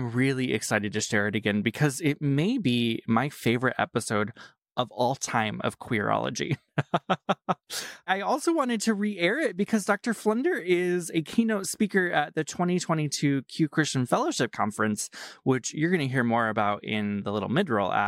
really excited to share it again because it may be my favorite episode of all time of queerology. I also wanted to re air it because Dr. Flunder is a keynote speaker at the 2022 Q Christian Fellowship Conference, which you're going to hear more about in the little midroll